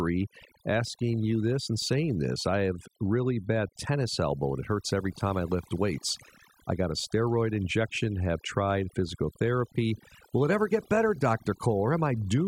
asking you this and saying this I have really bad tennis elbow, and it hurts every time I lift weights. I got a steroid injection, have tried physical therapy. Will it ever get better, Dr. Cole, or am I